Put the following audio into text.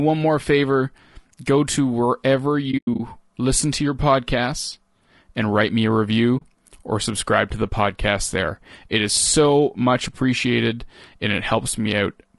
one more favor, go to wherever you listen to your podcasts and write me a review or subscribe to the podcast there. It is so much appreciated and it helps me out